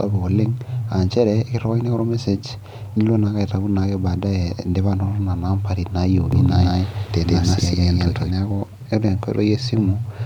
ekiruakini ake or message nilo naake aitau badaye , neeku ore enasiai